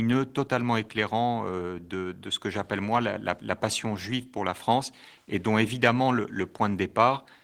totalement éclairant de, ce que j'appelle moi la, passion juive pour la France, et dont évidemment le point de départ,